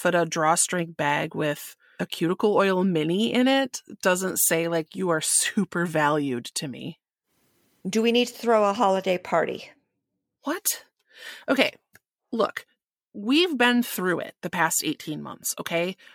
drawstring bag with a cuticle oil mini in it doesn't say like you are super valued to me. Do we need to throw a holiday party? What? Okay, look, we've been through it the past 18 months, okay?